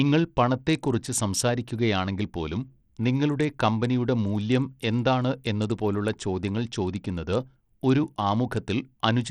നിങ്ങൾ പണത്തെക്കുറിച്ച് സംസാരിക്കുകയാണെങ്കിൽപ്പോലും, നിങ്ങളുടെ കമ്പനിയുടെ മൂല്യം എന്താണ് എന്നതുപോലുള്ള ചോദ്യങ്ങൾ ചോദിക്കുന്നത് ഒരു ആമുഖത്തിൽ